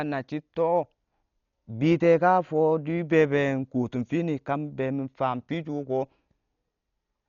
anabshi to bite ka fodi bee-bee kɔɔtin lini kəm bɛɛ kɔɔtin fini kəm bɛɛ mɪ faam fisha kɔ